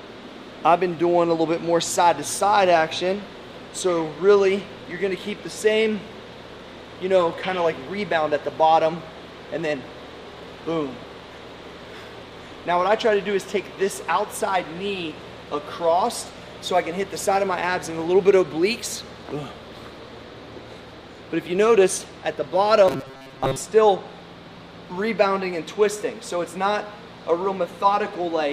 I've been doing a little bit more side to side action. So really, you're gonna keep the same, you know, kind of like rebound at the bottom, and then boom. Now what I try to do is take this outside knee across so I can hit the side of my abs and a little bit of obliques. But if you notice, at the bottom, I'm still rebounding and twisting. So it's not a real methodical like